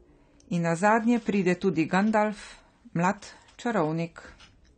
In nazadnje pride tudi Gandalf, mlad čarovnik.